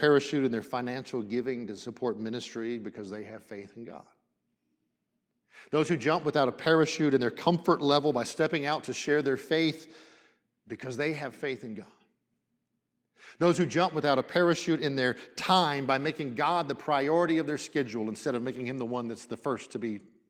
parachute in their financial giving to support ministry because they have faith in God. Those who jump without a parachute in their comfort level by stepping out to share their faith because they have faith in God. Those who jump without a parachute in their time by making God the priority of their schedule instead of making Him the one that's the first to be